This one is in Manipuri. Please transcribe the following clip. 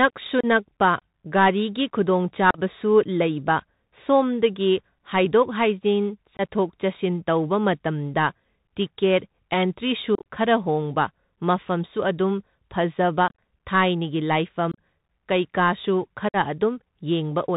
ꯅꯛꯁꯨ ꯅꯛꯄ ꯒꯥꯔꯤꯒꯤ ꯈꯨꯗꯣꯡꯆꯥꯕꯁꯨ ꯂꯩꯕ, ꯁꯣꯝꯗꯒꯤ ꯍꯥꯏꯗꯣꯛ ꯍꯥꯏꯖꯤꯟ ꯆꯠꯊꯣꯛ ꯆꯠꯁꯤꯟ ꯇꯧꯕ ꯃꯇꯝꯗ ꯇꯤꯀꯦꯠ ꯑꯦꯟꯇ꯭ꯔꯤꯁꯨ ꯈꯔ ꯍꯣꯡꯕ, ꯃꯐꯝꯁꯨ ꯑꯗꯨꯝ ꯐꯖꯕ ꯊꯥꯏꯅꯒꯤ ꯂꯥꯏꯐꯝ ꯀꯩꯀꯥꯁꯨ ꯈꯔ ꯑꯗꯨꯝ ꯌꯦꯡꯕ